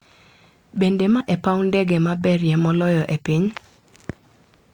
Bende ma e paw ndege maberie moloyo e piny?